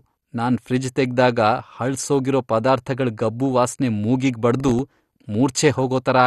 ನಾನ್ fridge ತೆಗ್ದಾಗ ಹಳ್ಸೋಗಿರೋ ಪದಾರ್ಥಗಳ್ ಗಬ್ಬು ವಾಸ್ನೆ ಮೂಗಿಗ್ ಬಡ್ದು ಮೂರ್ಛೆ ಹೋಗೋ ಥರ